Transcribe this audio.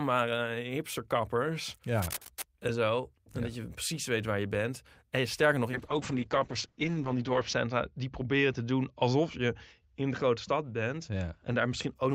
onuitstaanbare hipsterkappers. Ja. En zo. En dat je precies weet waar je bent. En sterker nog, je hebt ook van die kappers in van die dorpscentra... die proberen te doen alsof je in de grote stad bent. Ja. En daar misschien ook